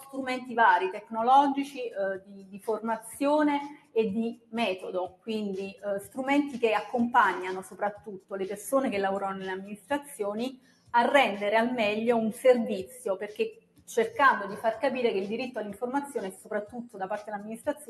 strumenti vari, tecnologici, eh, di, di, formazione e di metodo, quindi eh, strumenti che accompagnano soprattutto le persone che lavorano nelle amministrazioni a rendere al meglio un servizio, perché cercando di far capire che il diritto all'informazione è soprattutto da parte dell'amministrazione